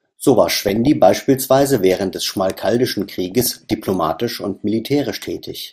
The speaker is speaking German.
So war Schwendi beispielsweise während des Schmalkaldischen Krieges diplomatisch und militärisch tätig.